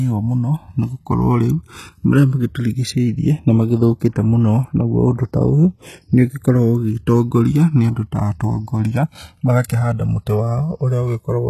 mũno, nĩ gũkorwo rĩu marĩa magĩtũrigicĩirie nĩmagĩthũkĩte mũno. Naguo ũndũ ta ũyũ, nĩũgĩkoragwo ũgitongoria nĩ andũ ta atongoria. Magakĩhanda mũtĩ wao, ũrĩa ũgĩkoragwo